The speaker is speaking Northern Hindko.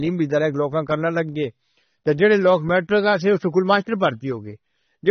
سوآگت ہے۔